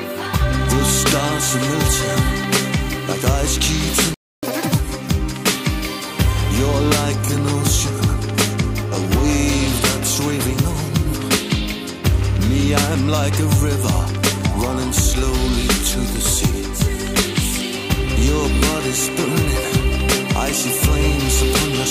The stars are melting like ice cubes in the room. You're like an ocean, a wave that's waving on. Me, I'm like a river running slowly to the sea. Your body's burning.